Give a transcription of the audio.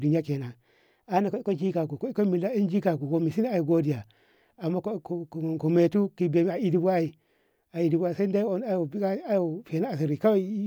binye kenan har na injika ko milla ko jikako bo misu ae godiya amman ka metu ki buɗu a ishi wari amman saiko feno asiri kawai